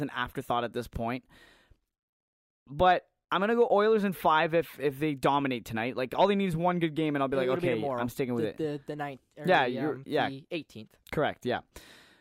an afterthought at this point. But I'm gonna go Oilers in five if if they dominate tonight. Like all they need is one good game, and I'll be like, okay, be I'm sticking with the, it. The the ninth, yeah, the, um, yeah, eighteenth, correct, yeah.